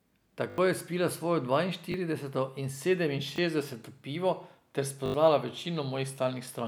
Tako je spila svoje dvainštirideseto in sedeminšestdeseto pivo ter spoznala večino mojih stalnih